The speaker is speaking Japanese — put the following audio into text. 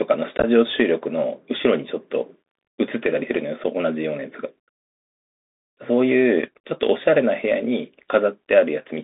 とかのスタジオ収録の後ろにちょっと映ってたりするのよ、そう、同じようなやつが。そういう、ちょっとおしゃれな部屋に飾ってあるやつみ